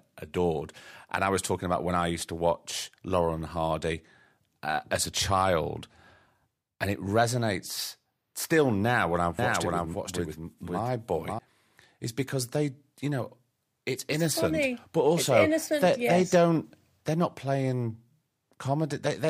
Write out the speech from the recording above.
adored. And I was talking about when I used to watch Laurel and Hardy uh, as a child, and it resonates still now when I've watched it with with my boy, is because they, you know, it's innocent, it's but also innocent, they, yes. they, don't, they're not playing comedy. They, they